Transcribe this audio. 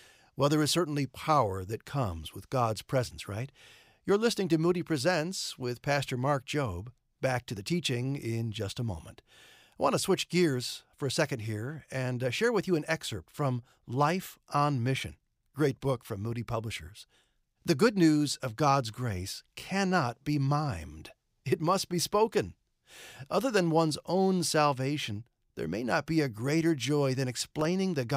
Well, there is certainly power that comes with God's presence, right? You're listening to Moody Presents with Pastor Mark Jobe. Back to the teaching in just a moment. I want to switch gears for a second here and uh, share with you an excerpt from Life on Mission, great book from Moody Publishers. The good news of God's grace cannot be mimed, it must be spoken. Other than one's own salvation, there may not be a greater joy than explaining the